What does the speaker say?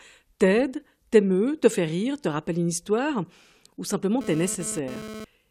t'aide, t'émeut, te fait rire, te rappelle une histoire ou simplement t'est nécessaire.